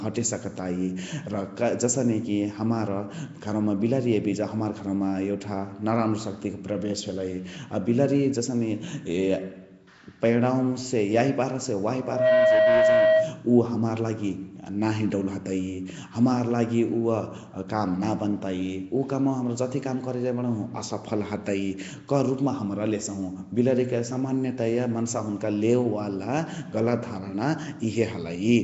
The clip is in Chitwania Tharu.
घटे सक्तइ र जसने कि हमार घरौ मा बिलरी यबिय जौ हमार घरौ मा यौठा नराम्रो सक्तिका प्रबेस हतइ । आ बिलरी जसने पैणावा से याहिपारा वाहिपारा मा जेबिय जौ उव हमार लागी नाही दौल हतइ हमार लागी उव काम ना बन्तइ उव कमवा जथी काम करे जइ बणहु उसफल हतइ क रुप्मा हमरा लेसहु । बिलरी के सम्मन्यतया मन्सावा लेवे वाला गलत घाणना इहे हलइ ।